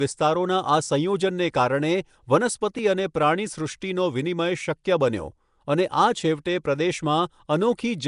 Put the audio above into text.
વિસ્તારોના આ સંયોજનને કારણે, વનસ્પતિ અને પ્રાણીસૃષ્ટિનો વિનિમય શક્ય બન્યો અને આ છેવટે પ્રદેશમાં અનોખી